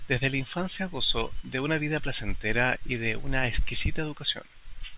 desde la infancia gozó de una vida placentera y de una exquisita educación.